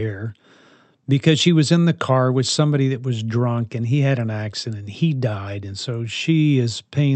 care because she was in the car with somebody that was drunk and he had an accident and he died. And so she is paying